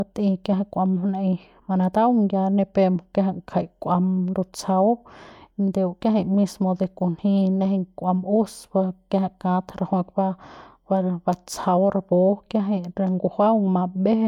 bat'ei kiajai kua manaei manataung ya ni pep kiajai ya jai kua lutsjau ndeu kiajai mismo e kunji nejeiñ kua ma'us ba kiajai kat rajuik ba ba batsjau rapu kiajai re ngujuaung ma mbejen